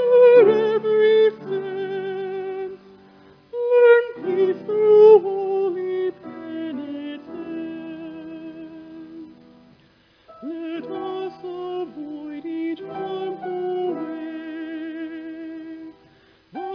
every sense. Learn peace through holy penitence. Let us avoid each harmful